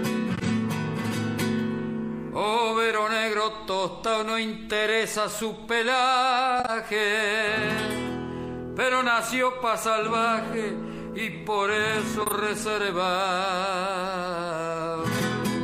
Overo negro tostado no interesa su pelaje, pero nació pa' salvaje y por eso reservado.